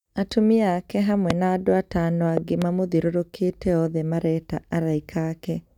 Atumia ake hamwe na andũ atano angĩ mamũthirũrũkĩte othe mareĩta alaika ake